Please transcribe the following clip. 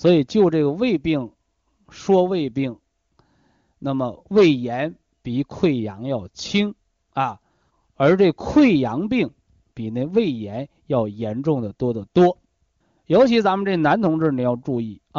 所以就这个胃病，说胃病，那么胃炎比溃疡要轻，啊，而这溃疡病比那胃炎要严重的多得多。尤其咱们这男同志你要注意